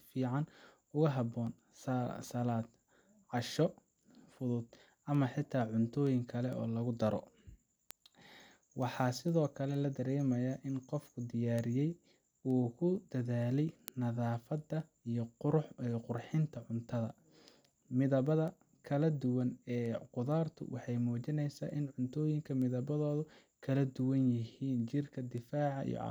fiican ugu habboon saladh, casho fudud, ama xitaa cuntooyin kale lagu daro. Waxaa sidoo kale la dareemayaa in qofkii diyaariyay uu ku dadaalay nadaafadda iyo qurxinta cuntada. Midabada kala duwan ee khudaartu waxay muujinayaan in cuntooyinka midabkooda kala duwan ay u yihiin jirka difaac iyo